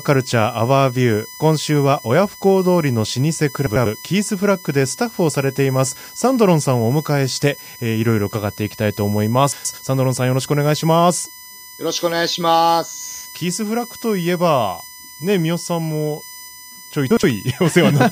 カルチャーアワービュー今週は親不孝通りの老舗クラブキースフラッグでスタッフをされていますサンドロンさんをお迎えして、えー、いろいろ伺っていきたいと思いますサンドロンさんよろしくお願いしますよろしくお願いしますキースフラッグといえばね三好さんもちょいちょい お世話になっ